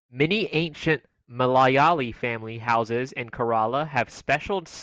Many ancient Malayali family houses in Kerala have special